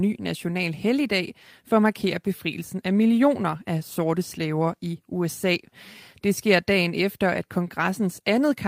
ny national helligdag for at markere befrielsen af millioner af sorte slaver i USA. Det sker dagen efter, at kongressens andet